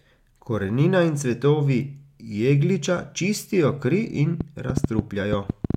Korenina in cvetovi jegliča čistijo kri in razstrupljajo.